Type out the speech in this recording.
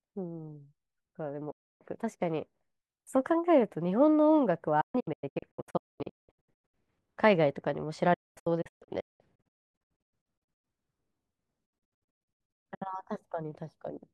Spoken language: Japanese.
うん。だからでも楽、確かに、そう考えると日本の音楽はアニメで結構外に海外とかにも知られてそうですよね。ああ、確かに確かに。